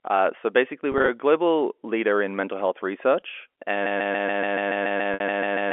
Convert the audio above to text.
Uh, so basically, we're a global leader in mental health research, and